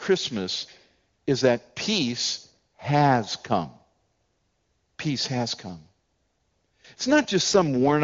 Christmas is that peace has come. Peace has come. It's not just some worn